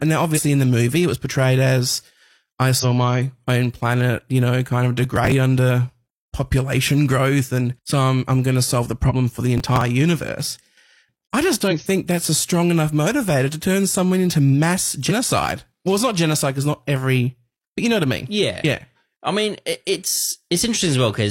and now, obviously, in the movie, it was portrayed as I saw my own planet, you know, kind of degrade under population growth. And so I'm, I'm going to solve the problem for the entire universe. I just don't think that's a strong enough motivator to turn someone into mass genocide. Well, it's not genocide because not every, but you know what I mean? Yeah. Yeah. I mean, it's it's interesting as well because